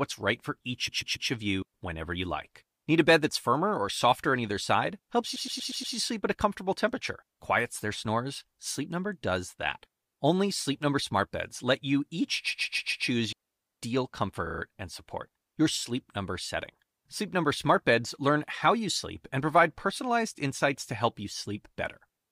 what's right for each of you whenever you like. Need a bed that's firmer or softer on either side? Helps you sleep at a comfortable temperature, quiets their snores? Sleep Number does that. Only Sleep Number Smart Beds let you each choose ideal comfort and support your sleep number setting. Sleep Number smart beds learn how you sleep and provide personalized insights to help you sleep better.